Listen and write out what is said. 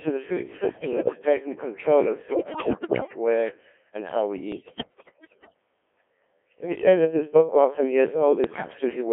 into the food system that has taken control of so much of what, where, and how we eat. Let me say that this book, while some years old, is absolutely